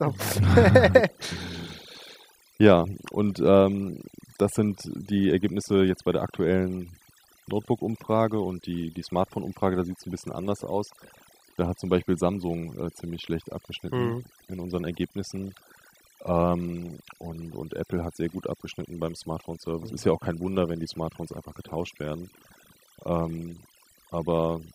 ja, und ähm, das sind die Ergebnisse jetzt bei der aktuellen Notebook-Umfrage und die, die Smartphone-Umfrage, da sieht es ein bisschen anders aus. Da hat zum Beispiel Samsung äh, ziemlich schlecht abgeschnitten mhm. in unseren Ergebnissen. Ähm, und, und Apple hat sehr gut abgeschnitten beim Smartphone-Service. Mhm. Ist ja auch kein Wunder, wenn die Smartphones einfach getauscht werden. Ähm, aber